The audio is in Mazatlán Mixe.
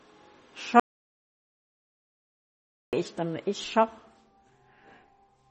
Xo'oj yëyëch dun në i'ixë xo'oj.